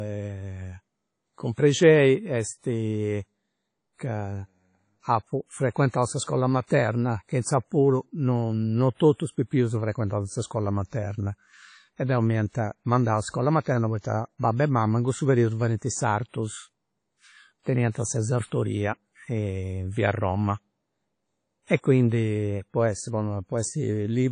cun prexeri est ca apu frequentau sa iscola materna ca inzandus puru non non totus is pipius frequentant sa iscola materna, e deu m'iant mandau a sa iscola materna poita babbu e mama in cussu periodu fadiant is sartus, teniant sa sartoria in via roma e quindi po essi, po no, po essi